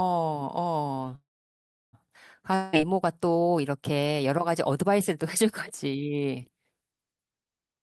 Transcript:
어. 가지고 이모가 또 이렇게 여러 가지 어드바이스를 또 해줄 거지.